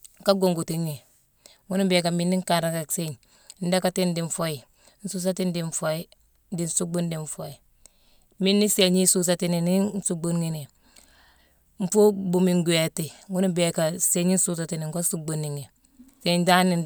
ka gonguti ghi. Ghuna mbhiiké miine nii nkanra nka séégne: ndhaakatine dii nfuuye, nsuusatine dii nfuuye, dii nsuuckbune dii nfuuye. Miine ni séégna isuusati nini, nii nsuuckbu ghi ni, nfuu bhuumi ngwééti. Ghuna mbhiika séégna nsuusati nini ngoo suuckbuni ghi. Séégne dan nii